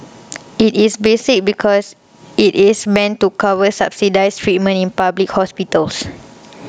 it is basic because it is meant to cover subsidised treatment in public hospitals